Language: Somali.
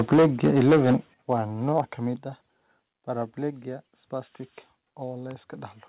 paraplegia 11 waa nooc ka mid ah paraplegia spastic oo la iska dhaxlo.